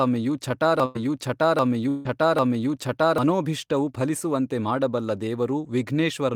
ಮನೋಭೀಷ್ಟವು ಫಲಿಸುವಂತೆ ಮಾಡಬಲ್ಲ ದೇವರು ವಿಘ್ನೆಶ್ವರನು